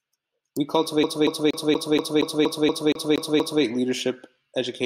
We cultivate leadership, educational